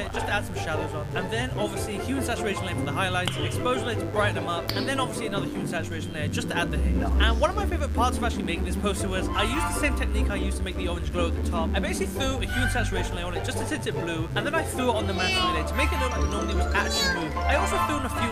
just to add some shadows on. And then, obviously, hue and saturation layer for the highlights, exposure layer to brighten them up, and then obviously another hue and saturation layer just to add the haze. And one of my favorite parts of actually making this poster was I used the same technique I used to make the orange glow at the top. I basically threw a hue and saturation layer on it just to tint it blue, and then I threw it on the matte layer to make it look like the Normandy was actually moving. I also threw in a few